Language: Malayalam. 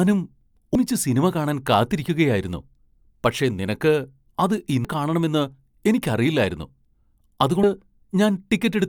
ഒരുമിച്ച് സിനിമ കാണാൻ കാത്തിരിക്കുകയായിരുന്നു, പക്ഷേ നിനക്ക് അത് ഇന്ന് കാണണമെന്ന് എനിക്കറിയില്ലായിരുന്നു ,അതുകൊണ്ട് ഞാൻ ടിക്കറ്റ്